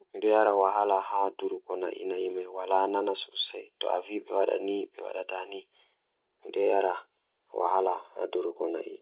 Miɗo waɗa yiɗde sabu ngal e jaangol ngal. Mi njiddaade koo mi haɓɓe nguurndam ko ɗum waɗi, Mi waɗa waɗude njangol fiyaangu ngal.